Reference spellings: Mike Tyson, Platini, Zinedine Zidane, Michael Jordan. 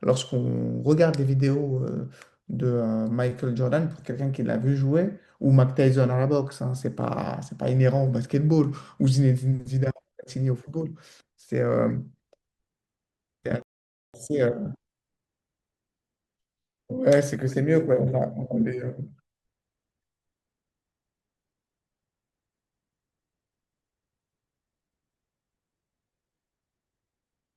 lorsqu'on regarde les vidéos euh, de euh, Michael Jordan, pour quelqu'un qui l'a vu jouer, ou Mike Tyson à la boxe, hein, c'est pas, c'est pas inhérent au basketball, ou Zinedine Zidane Platini au football. C'est euh, c'est assez. euh, ouais, c'est que c'est mieux, quoi. On a- on a des- euh,